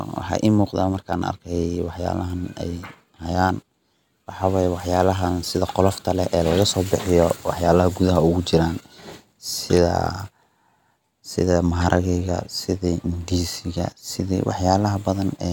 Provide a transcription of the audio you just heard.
waxaa i muuqdaa markana ay waxyaabahaani ay hayaan waxbaayo waxyaalahaan sida qof kale ee laga soo bixiyo waxyaabaha gudaha ugu jiraan sidaa maharagedaa sida ndizi ga sida wax yalaha badaa badan